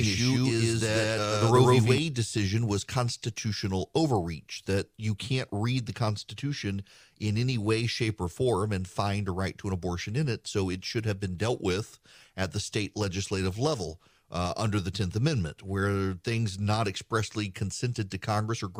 issue is that uh, the Roe v. Wade decision was constitutional overreach, that you can't read the Constitution in any way, shape, or form and find a right to an abortion in it. So it should have been dealt with at the state legislative level uh, under the 10th Amendment, where things not expressly consented to Congress or